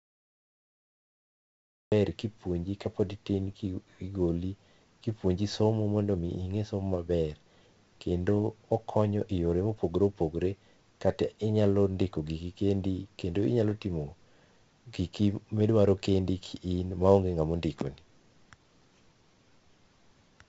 ber kipuonji ka pod itin kigoli kipuonji somo mondomii ing'e somo maber kendo okonyo e yore mopogore opogore kata inyalo ndiko giki kendi kendo inyalo timo giki midwaro kendi ki in maonge ng'amo ndikoni.